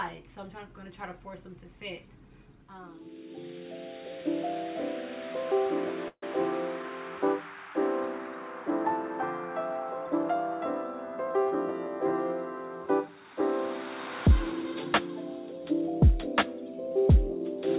so I'm going to try to force them to fit. Um.